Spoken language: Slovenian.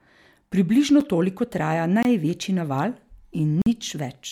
približno toliko traja največji naval, in nič več.